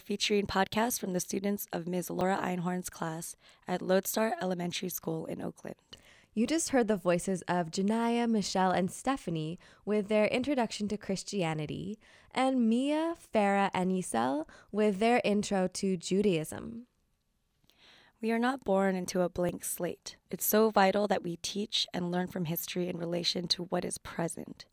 featuring podcasts from the students of Ms. Laura Einhorn's class at Lodestar Elementary School in Oakland. You just heard the voices of Janaya, Michelle, and Stephanie with their introduction to Christianity, and Mia, Farah, and Yisel with their intro to Judaism. We are not born into a blank slate. It's so vital that we teach and learn from history in relation to what is present.